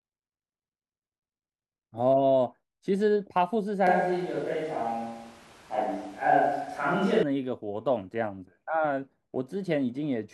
哦，其实爬富士山是一个非常很呃常见的一个活动，这样子。那我之前已经也